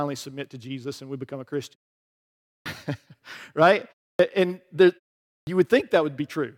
finally submit to Jesus and we become a Christian, right? And you would think that would be true,